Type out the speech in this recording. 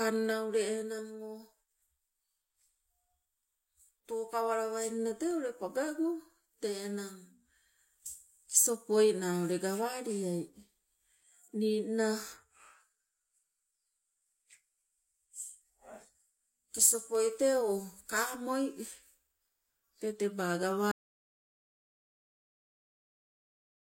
wakanna ule enang o tokawalawainna tee ule pagago tee enang kesopoi naa ule gawaliai ningna kesopoi tee o kamoi tee teba gawala